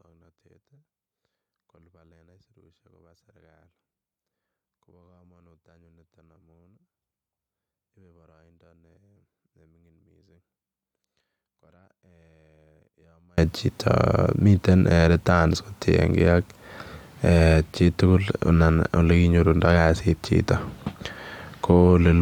musangnatet kolupanen aisirusiek kobaa serikali koba kamanut anyuun nitoon amuun ii iibe baraindaa ne mingin missing kora yaan Mae chitoo miten returns ko tienkei ak eeh chii tugul anan ole kinyorunda kaziit chitoo ko ole